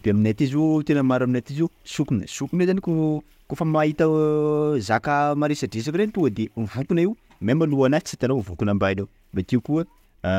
aminay aty zao, tena maro aminay aty hitanao sokona, sokona io zao koafa mahita zaka maresadresaka reny tonga de mivokona io, meme lohanazy tsy hitanao mivokona ambany ao, bakeo koa